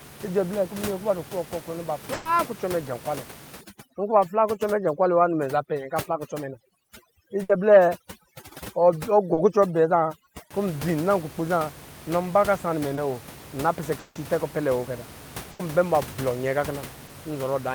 ijɛ abli munyɛ kɔ ba du klɔ klɔ klɔ nɛ ba flaa kucɔ mɛ jɛ muza nkɔ ba fla kucɔ mɛ jɛnkwalɛ ni mɛ nza pɛ nyɛ kɔ a fla kucɔ mɛ na, blɛ ɔgɔ kucɔ bɛ za kɔ nna kukpi zaa mba kɔ asa rumɛ nɛ woo nna pisɛ kicitɛ kupɛlɛ kɔ n bɛ ma blɔ nyɛ gakina